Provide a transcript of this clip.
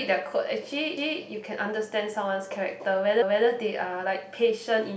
read their code actually you can understand someone's character whether they are like patient